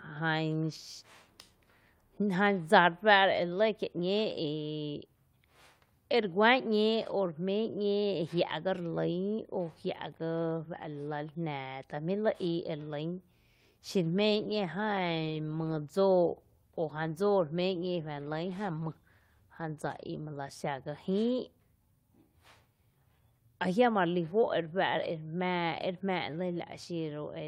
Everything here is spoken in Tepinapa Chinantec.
jan ss jan dsa re juⱥⱥ’ra e lɇ kié ´ñéé e e re guá’n ‘ñéé o re jmén ‘ñéé e jia’ gá relyn o jia’ gá juⱥ’ la lⱥ la jnaa ta jmí’ kie’ íí ere lɇn xí re jmén ‘ñee jan mý dsoo o jan dsóó re jmen ‘ñee juⱥ’ re lɇn jan mý jan dsa i ma la xá gá jïï’ ajiama’ relí juó’ ere jmⱥⱥ e lɇ la’ xiru